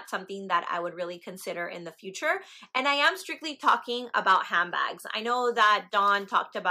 something that I would really consider in the future. And I am strictly talking about handbags. I know that Dawn talked